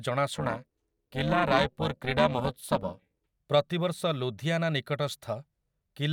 ଜଣାଶୁଣା 'କିଲା ରାୟପୁର୍‌ କ୍ରୀଡ଼ା ମହୋତ୍ସବ' ପ୍ରତିବର୍ଷ ଲୁଧିଆନା ନିକଟସ୍ଥ କିଲା